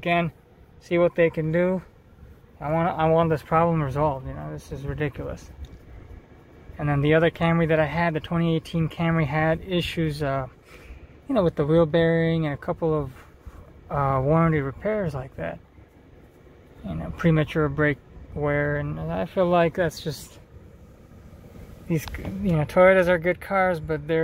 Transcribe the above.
again, see what they can do. I want, I want this problem resolved. You know, this is ridiculous. And then the other Camry that I had, the 2018 Camry, had issues, uh, you know, with the wheel bearing and a couple of uh, warranty repairs like that. You know, premature brake wear, and I feel like that's just these. You know, Toyotas are good cars, but